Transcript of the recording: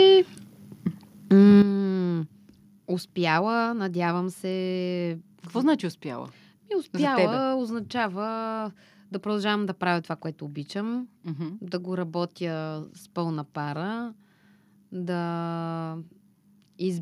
М- успяла, надявам се. Какво значи успяла? Ми успяла означава да продължавам да правя това, което обичам, mm-hmm. да го работя с пълна пара, да